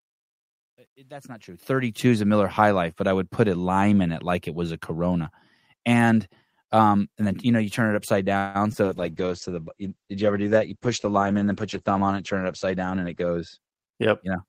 Uh, that's not true. Thirty two is a Miller High Life, but I would put a lime in it like it was a Corona, and um and then you know you turn it upside down so it like goes to the. You, did you ever do that? You push the lime in, then put your thumb on it, turn it upside down, and it goes. Yep. You know,